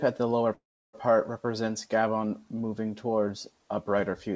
at the lower part represents Gabon moving towards a brighter